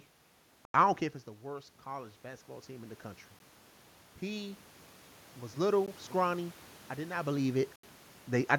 I don't care if it's the worst college basketball team in the country. He was little, scrawny. I did not believe it. They, I